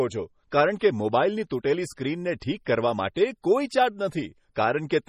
છો કારણ કે મોબાઈલની તૂટેલી સ્ક્રીનને ઠીક કરવા માટે કોઈ ચાર્જ નથી, કારણ કે